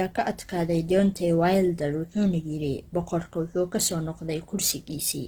ka adkaaday Deontay Wilder wuxuuna yidhi "Boqorku wuxuu ku soo noqday kursigiisii"